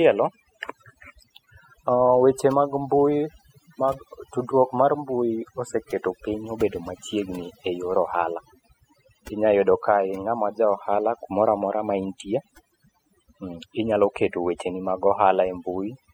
machielo weche mag mbui tudruok mar mbui oseketo piny obedo machiegni e yor ohala, inya yudo ka inga'ma ja ohala kumoro omora ma intie inyalo keto wecheni mag ohala e mbui